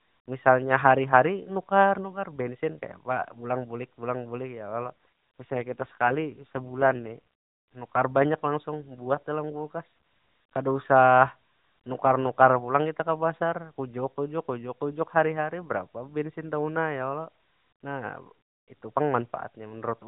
Misalnya hari- hari nukar- nukar, bensin kayapa pulang bulik- pulang bulik ya kalo? Misalnya kita sekali sebulan nih, nukar banyak langsung buat dalam kulkas. Kada usah nukar- nukar pulang kita ka pasar. Kujuk- kujuk kujuk- kujuk, hari- hari berapa bensin taguna ya kalo? Nah, itu pang manpaatnya menurut